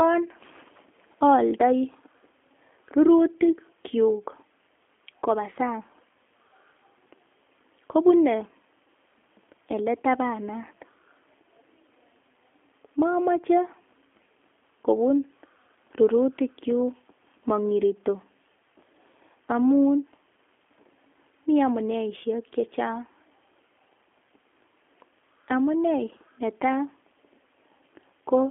yon aaldoi rurutikyuk kobaa sang kobunee ole tabanat momoche kobun rurutikyuk mong'irito amun mii amuneishek chechang amunee netaa koo